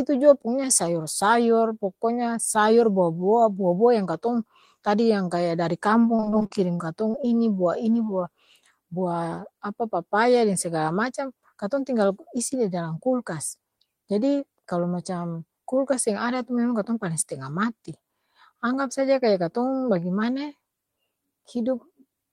jua pung'ya sayor-sayor, poko nya sayor, bua-bua, bua-bua yang katong tadi yang kaya dari kampong dong kirim katong ini, bua ini, bua bua apa? Papaya deng segala macam, katong tinggal isi di dalam kulkas jadi, kalo macam kulkas seng ada tu memang katong paleng s'tenga mati, anggap saja kaya katong bagemana'e? hidup